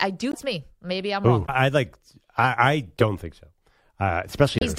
I do that's me. Maybe I'm Ooh. wrong. I like I, I don't think so. Uh, especially Raiders. he's